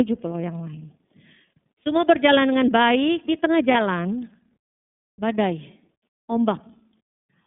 pulau yang lain. Semua berjalan dengan baik, di tengah jalan badai, ombak.